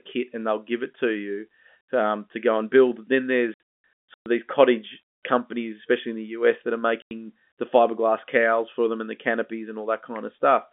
kit and they'll give it to you um, to go and build. Then there's sort of these cottage companies, especially in the US, that are making the fiberglass cowls for them and the canopies and all that kind of stuff.